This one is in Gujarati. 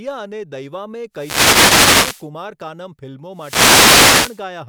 અને દૈવામે કૈથોળમ કે. કુમારકાનમ ફિલ્મો માટે ગીતો પણ ગાયાં